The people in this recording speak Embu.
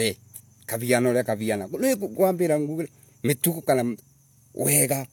kariana uria karianau nikwambiraa mitugo kana wega